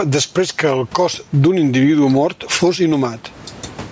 després que el cos d'un individu mort fos inhumat.